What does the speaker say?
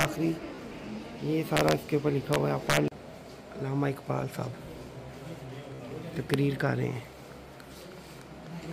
आखिरी ये सारा इसके ऊपर लिखा हुआ है अपाल लामा इकबाल साहब तकरीर कर रहे हैं